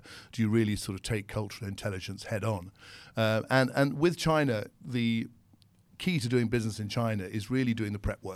do you really sort of take cultural intelligence head on? Uh, and, and with China, the key to doing business in China is really doing the prep